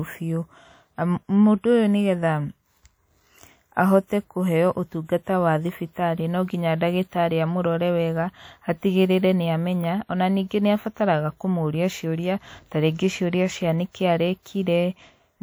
biũ. Mũndũ ũyũ nĩgetha ahote kũheo ũtungata wa thibitarĩ no nginya ndagĩtarĩ amũrore wega, atigĩrĩre nĩ amenya, ona ningĩ nĩ abataraga kũmũũria ciũria, tarĩngĩ ciũria cia nĩkĩ arekire,